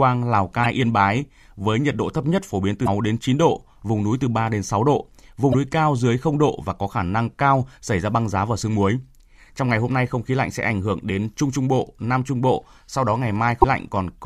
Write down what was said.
Quang, Lào Cai, Yên Bái với nhiệt độ thấp nhất phổ biến từ 6 đến 9 độ, vùng núi từ 3 đến 6 độ, vùng núi cao dưới 0 độ và có khả năng cao xảy ra băng giá và sương muối. Trong ngày hôm nay không khí lạnh sẽ ảnh hưởng đến Trung Trung Bộ, Nam Trung Bộ, sau đó ngày mai không lạnh còn